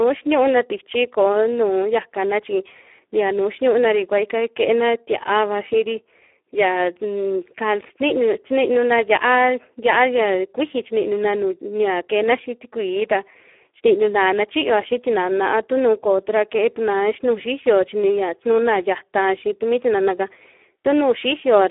xiniuna tichi koo nu yakana chi yia nu xiniunari kua ika ke'ena tia'ava xiiri, ya un ka- sininu chininuna yia'a, yia'a ya kuiji chinuna nuu ya kena xii tikui ra chininuna na xiyoa xii tinana a tunu kootu ra keetuna xi nuju xiyo chini, chinuna yata xii tumi tinanaka, tunu xiyoa